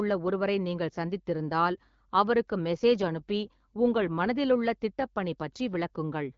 ஒருவரை நீங்கள் சந்தித்திருந்தால், அவருக்கு மெசேஜ் அனுப்பி உங்கள் மனதிலுள்ள திட்டப்பணி பற்றி விளக்குங்கள்.